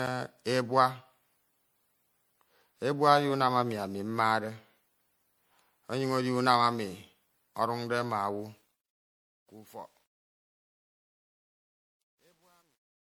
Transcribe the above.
Ebua, ebua edi unam amù mmade ọnyuṅ edi unam emi ọdunde ma owu ke ujọk. Ebua emi,